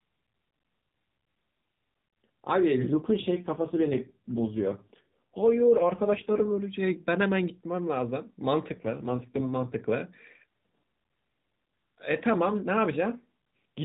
Abi Luke'un şey kafası beni bozuyor. Hayır arkadaşlarım ölecek. Ben hemen gitmem lazım. Mantıklı. Mantıklı mı mantıklı. E tamam ne yapacağım?